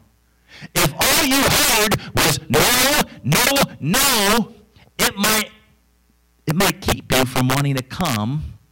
If all you heard was no, no, no, it might, it might keep you from wanting to come